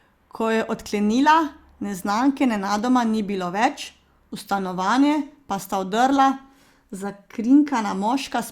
Ko je odklenila, neznanke nenadoma ni bilo več, v stanovanje pa sta vdrla zakrinkana moška